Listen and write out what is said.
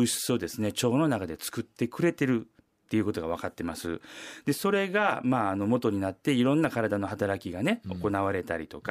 質をですね腸の中で作ってくれてるっていうことが分かってます。でそれが、まあ、あの元になっていろんな体の働きがね行われたりとか、